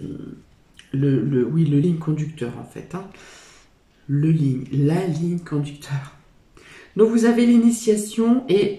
oui, le ligne conducteur en fait. Hein. Le ligne, la ligne conducteur. Donc vous avez l'initiation et